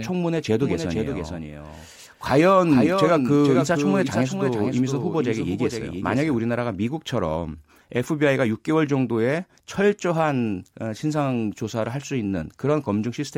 인사청문회 제도 개선이에요. 과연 제가 그 인사청문회장에서도 이미선 후보자에게 얘기했어요. 만약에 우리나라가 미국처럼 FBI가 6개월 정도의 철저한 어, 신상 조사를 할 수 있는 그런 검증